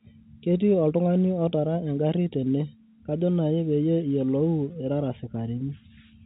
ketii oltungani otaara enkari tene kajo naji peyie iyiolou irara sikarinik